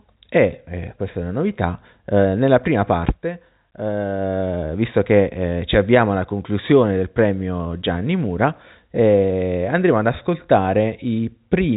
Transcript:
e, eh, questa è una novità, nella prima parte Uh, visto che uh, ci avviamo alla conclusione del premio Gianni Mura, eh, andremo ad ascoltare i primi